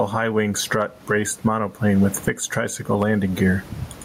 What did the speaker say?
high-wing strut braced monoplane with fixed tricycle landing gear.